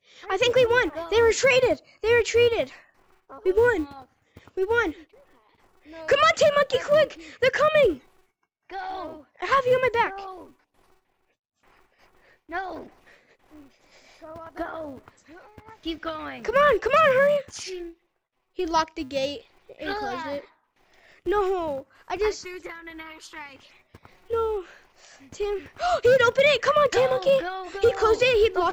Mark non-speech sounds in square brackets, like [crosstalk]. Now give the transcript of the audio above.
I think we won. They retreated. They retreated. we won. We won. Come on, Tay Monkey, quick! They're coming. Go. I have you on my back. No. Go. Keep going. Come on, come on, hurry. He locked the gate and closed it. No, I just I threw down an airstrike. No, Tim, [gasps] he'd open it. Come on, Tim. Monkey! okay, go, go. he closed it. He'd lock